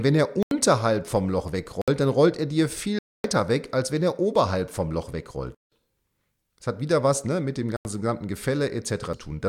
wenn er unterhalb vom Loch wegrollt, dann rollt er dir viel weiter weg, als wenn er oberhalb vom Loch wegrollt. Es hat wieder was ne, mit dem ganzen gesamten Gefälle etc. tun.